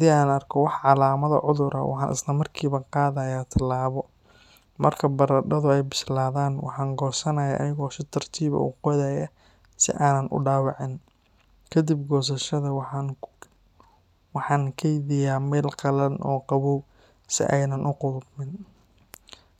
aan arko wax calaamado cudur ah, waxaan isla markiiba qaadayaa tallaabo. Marka baradadhu ay bislaadaan, waxaan goosanayaa aniga oo si tartiib ah u qodaya si aanan u dhaawicin. Ka dib goosashada, waxaan ku kaydiyaa meel qalalan oo qabow si aanay u qudhmin.